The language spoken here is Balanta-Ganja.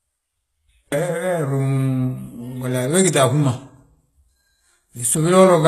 wee ruŋ goliyaa, we gíta a hú ma. Biso wilooli